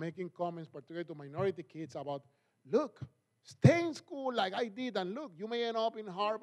making comments, particularly to minority kids, about look, stay in school like I did, and look, you may end up in Harvard,